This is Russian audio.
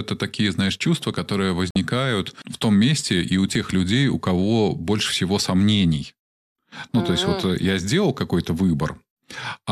это такие, знаешь, чувства, которые возникают в том месте и у тех людей, у кого больше всего сомнений. Ну, mm-hmm. то есть вот э, я сделал какой-то выбор,